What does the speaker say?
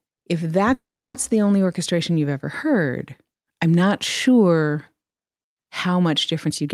if that's the only orchestration you've ever heard, I'm not sure how much difference you'd